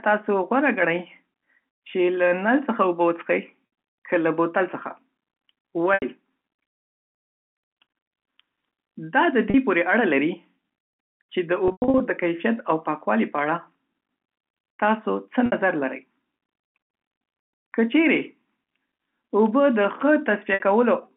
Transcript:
تاسو غوره ګڼۍ چې له نل څخه اوبه وڅښۍ که له بوتل څخه دا د دې پورې اړه لري چې د اوبو د کیفیت او پاکوالي په اړه تاسوڅه نظر لرئ. که چیرې اوبه د ښه تصفیه کولو